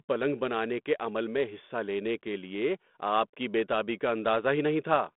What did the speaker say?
پلنگ بنانے کے عمل میں حصہ لینے کے لیے آپ کی بے تابی کا اندازہ ہی نہیں تھا۔